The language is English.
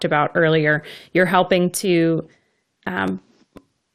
about earlier. You're helping to um,